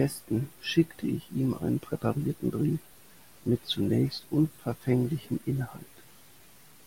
testen, schickte ich ihm einen präparierten Brief mit zunächst unverfänglichem Inhalt.